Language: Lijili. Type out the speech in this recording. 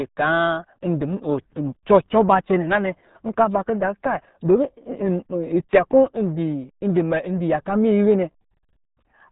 ndɔ cɔcɔ ba cɛnɛ nenɛ domi icɛ nkɔ ndɔ mɛrɛ mingɛ iwe nɛ